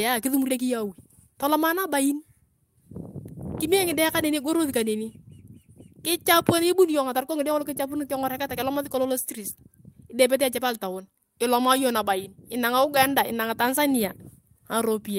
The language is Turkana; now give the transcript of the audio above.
kisumuriak iyong awi toloma nabain kime ngide kaneni igorosi kaneni kichapuun ani ibuni iyong torikau ngide kolong keng’oreketa kilomasi kolong lostrit idepete echap alotaun iloma iyong nabai inang uganda inong tanzania ngaropiyae